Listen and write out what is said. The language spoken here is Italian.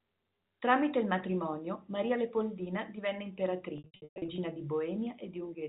Tramite il matrimonio Maria Leopoldina divenne imperatrice, regina di Boemia e di Ungheria.